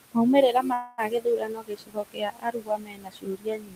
Maumĩrĩra ma gĩthurano gĩcigo gĩa Arua mena ciũria nyingĩ